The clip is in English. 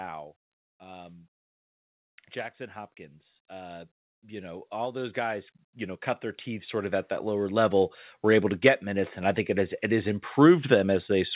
Yow, um, Jackson Hopkins, uh, you know, all those guys, you know, cut their teeth sort of at that lower level, were able to get minutes. And I think it has it has improved them as they